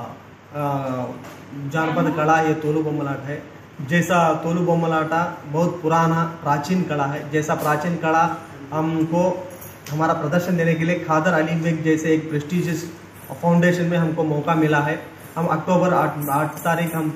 जानपद कला ये तोलू आट है जैसा तोलू आटा बहुत पुराना प्राचीन कला है जैसा प्राचीन कला हमको हमारा प्रदर्शन देने के लिए खादर अली बेग जैसे एक प्रेस्टिजियस फाउंडेशन में हमको मौका मिला है हम अक्टूबर आठ आठ तारीख हम